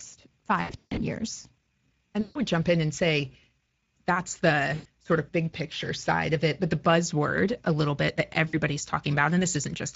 next five, ten years. And would jump in and say that's the sort of big picture side of it. But the buzzword, a little bit, that everybody's talking about, and this isn't just